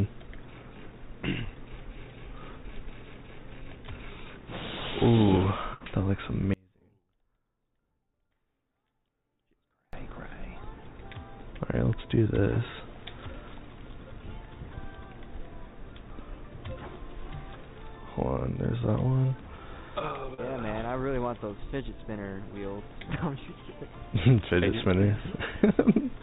Ooh, that looks amazing. cry. Alright, let's do this. Hold on, there's that one. Oh, yeah, man, I really want those fidget spinner wheels. I'm just kidding. fidget, fidget spinners.